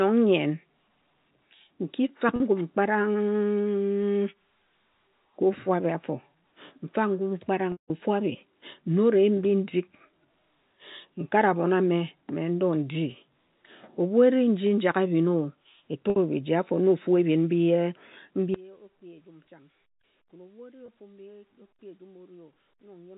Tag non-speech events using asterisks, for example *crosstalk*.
nong nyen, nki fag ngun kparang ka ofu abhi afo, nfak ngum kparang ofu abhi, nnot eyim mbi ndi, nkare abhon a me, me ndo ndi, ebhu eri nyi njak ebhin o eture bhiji, afo na ofu ebhiri mbi e mbi *hesitation* o kpie ejum chang. Kam ebhu ori ofu mbi okpi ejum osi o, nog nyime